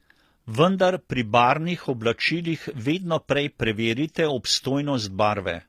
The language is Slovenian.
Vendar pri barvnih oblačilih vedno prej preverite obstojnost barve.